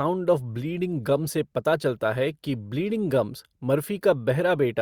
sound of bleeding gums' से पता चलता है कि ब्लीडिंग गम्स मर्फ़ी का बहरा बेटा